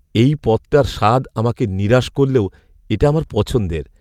এই পদটার স্বাদ আমাকে নিরাশ করলেও এটা আমার পছন্দের।